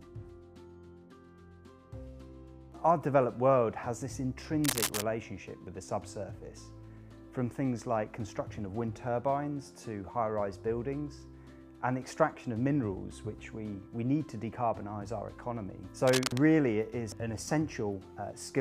Our developed world has this intrinsic relationship with the subsurface, from things like construction of wind turbines to high-rise buildings, and extraction of minerals, which we, we need to decarbonise our economy. So really it is an essential uh, skill